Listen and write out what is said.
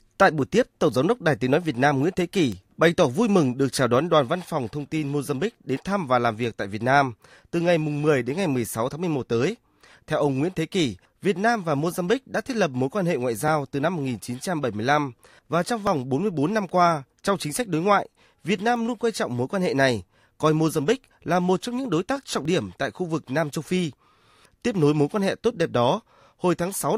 Tại buổi tiếp, Tổng giám đốc Đài Tiếng Nói Việt Nam Nguyễn Thế Kỳ bày tỏ vui mừng được chào đón đoàn văn phòng thông tin Mozambique đến thăm và làm việc tại Việt Nam từ ngày 10 đến ngày 16 tháng 11 tới. Theo ông Nguyễn Thế Kỳ, Việt Nam và Mozambique đã thiết lập mối quan hệ ngoại giao từ năm 1975 và trong vòng 44 năm qua, trong chính sách đối ngoại, Việt Nam luôn quan trọng mối quan hệ này, coi Mozambique là một trong những đối tác trọng điểm tại khu vực Nam Châu Phi. Tiếp nối mối quan hệ tốt đẹp đó, hồi tháng 6